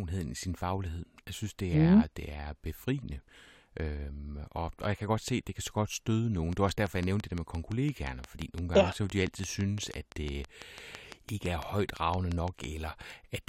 i sin faglighed. Jeg synes, det er, mm. det er befriende. Øhm, og, og jeg kan godt se, at det kan så godt støde nogen. Det var også derfor, jeg nævnte det der med konkollegaerne, fordi nogle gange ja. så vil de altid synes, at det ikke er højt ravne nok, eller at